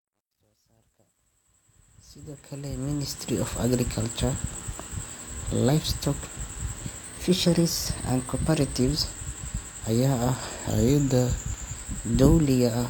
wax soo saarka. Sidakale Ministry of Agriculture, Livestock, Fisheries and Cooperatives ayaa ah hay'adda dawladiya ah